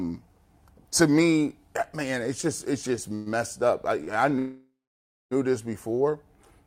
to me, man, it's just it's just messed up. I, I knew this before,